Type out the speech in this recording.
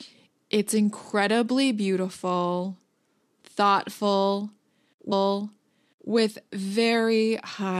It's incredibly beautiful, thoughtful, with very high